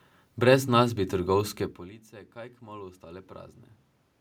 Brez nas bi trgovske police kaj kmalu ostale prazne.